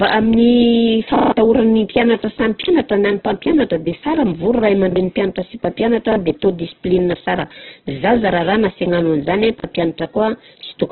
amin'ny fampatahoran'ny mpianatra samy mpianatra na ny mpampianatra de sara mivory ny ray amandrenin'ny mpianatra sy mpampianatra de atao discipline sara, zaza raràna sy hagnano an'zany an, mpampianatra koà sy